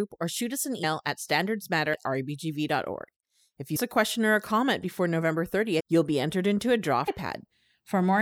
or shoot us an email at standardsmatter rebgv.org. If you us a question or a comment before November 30th, you'll be entered into a draw iPad. For more